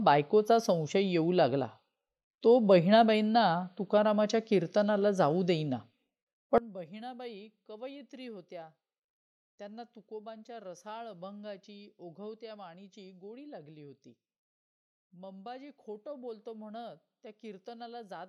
बायकोचा संशय येऊ लागला तो बहिणाबाईंना तुकारामाच्या कीर्तनाला जाऊ देईना पण बहिणाबाई कवयित्री होत्या त्यांना तुकोबांच्या रसाळ अभंगाची ओघवत्या वाणीची गोडी लागली होती मंबाजी खोटं बोलतो म्हणत त्या कीर्तनाला